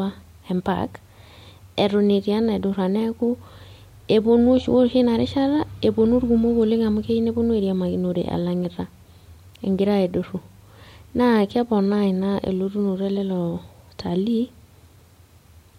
empak eton etii enaidurra neku eponu oshi ore oshi ina rishata eponu irkumok oleng amu keyieu neponu airiamakinore elang'ita engira aidurru naa keponaa ina elotunoto elelo talii